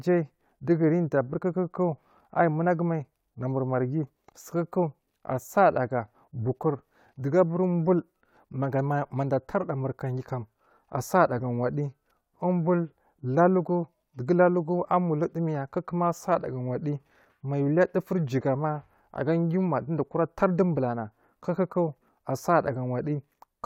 kujai du namur udiyya ayi mu nagu mai namur marghi koko asaridaga buhur dugu abur umbul mada a tarda murkayukam asaridaga wadiyyi um bul lalugyu, dugu lalugu amulu dumya kukuma asaridaga wadiyyi mai aluya dufur jugama aga giyimna alaridu bulana kuku asarida ga wadiyyi